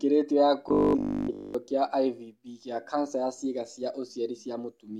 ĩtĩkĩrĩtio ya kũrigita gĩkĩro kĩa IVB gĩa kanca ya ciĩga cia ũciari cia mũtumia.